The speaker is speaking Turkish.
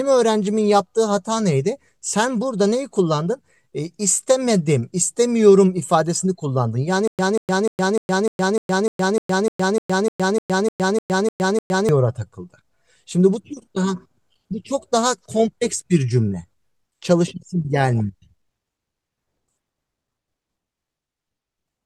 öğrencimin yaptığı hata neydi? Sen burada neyi kullandın? E, istemedim, istemiyorum ifadesini kullandın. Yani gelmiyor'a takıldı. Şimdi bu çok daha bu çok daha kompleks bir cümle. Çalışması gelmiyor.